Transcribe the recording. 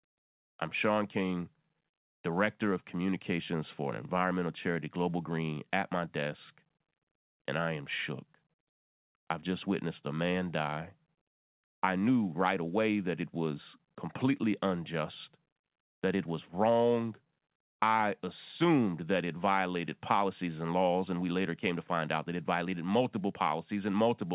I'm Shaun King, director of communications for an environmental charity, Global Green, at my desk, and I am shook. I've just witnessed a man die. I knew right away that it was completely unjust, that it was wrong. I assumed that it violated policies and laws, and we later came to find out that it violated multiple policies and multiple